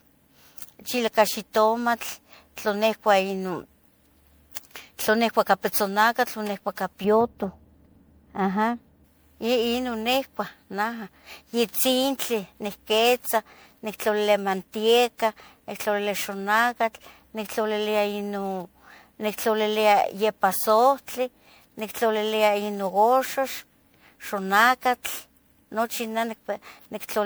xitomatl, tla nicuah ica pitzonacatl o ica piyototl aja inon nicuah neja. Itzintli nicquitzah nictlolilia matieca, nictlolilia xonacatl, nictlolilia inon nictlolilia yipasohtlih, nictlolilia inon axox, xonacatl nochi non